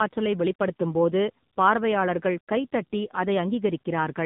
படைப்பாற்றலை வெளிப்படுத்தும்போது, பார்வையாளர்கள் கைதட்டி அதை அங்கீகரிக்கிறார்கள்.